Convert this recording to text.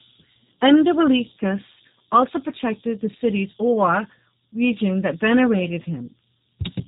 Endovelicus also protected the cities or region that venerated him.